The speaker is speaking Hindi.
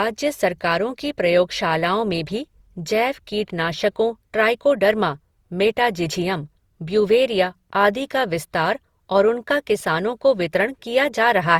राज्य सरकारों की प्रयोगशालाओं में भी जैव कीटनाशकों ट्राइकोडर्मा, मेटाझिझियम, ब्यूवेरिया आदि का विस्तार और उनका किसानों को वितरण किया जा रहा